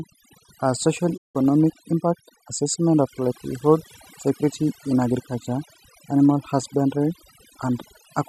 aaa Socio-economic Impact Assessment of Livelihood Security in Agriculture, Animal Husbandry and